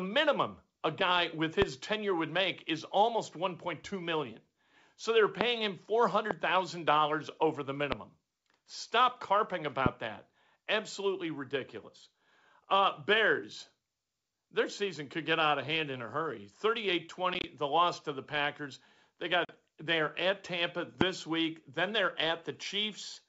minimum a guy with his tenure would make is almost 1.2 million. So they're paying him $400,000 over the minimum. Stop carping about that. Absolutely ridiculous. Uh, Bears, their season could get out of hand in a hurry. 38-20, the loss to the Packers. They got they're at Tampa this week. Then they're at the Chiefs.